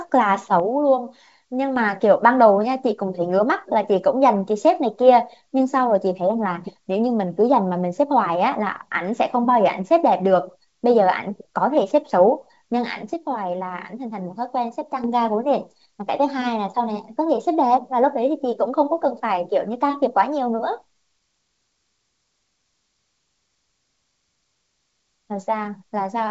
là xấu luôn nhưng mà kiểu ban đầu nha chị cũng thấy ngứa mắt là chị cũng dành cái xếp này kia nhưng sau rồi chị thấy rằng là nếu như mình cứ dành mà mình xếp hoài á là ảnh sẽ không bao giờ ảnh xếp đẹp được bây giờ ảnh có thể xếp xấu nhưng ảnh xếp hoài là ảnh hình thành một thói quen xếp chăn ga gối đệm và cái thứ hai là sau này ảnh có thể xếp đẹp và lúc đấy thì chị cũng không có cần phải kiểu như can thiệp quá nhiều nữa là sao là sao